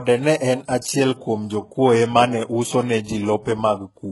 ne en achiel kuom jokuoye mane uso ne ji lope mag kuwo